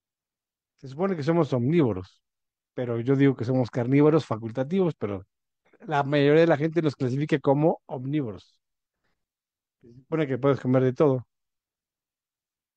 Se supone que somos omnívoros, pero yo digo que somos carnívoros facultativos, pero la mayoría de la gente los clasifica como omnívoros. Se supone que puedes comer de todo.